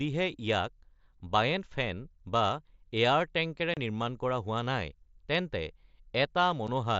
যদিহে ইয়াক বায়েণ্ট ফেন বা এয়াৰ টেংকেৰে নিৰ্মাণ কৰা হোৱা নাই, তেন্তে এটা মনোহাল